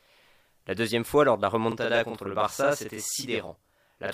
La deuxième fois lors de la remontada contre le Barça, c'était sidérant. La